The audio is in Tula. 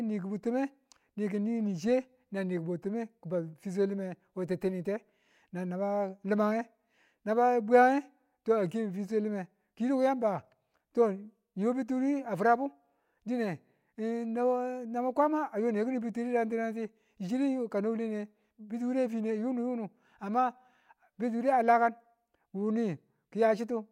ni ki bwau time, nanni kinini chiye nan ni ki bwautime ki bau fiswe lima we titinite nan naba limange naba bwiyange to a kebu fiswe limange kiyidu ko yan ba. Hiyo betiwuria firabu dine haba hwama ayo beti wuridangti dangti dineka wuwule niye beti wuri lakan, wuni kiya chitu